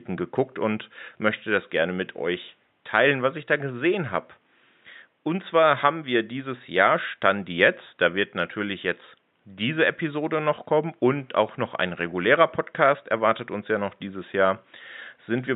geguckt und möchte das gerne mit euch teilen, was ich da gesehen habe. Und zwar haben wir dieses Jahr, Stand jetzt, da wird natürlich jetzt diese Episode noch kommen und auch noch ein regulärer Podcast erwartet uns ja noch dieses Jahr, sind wir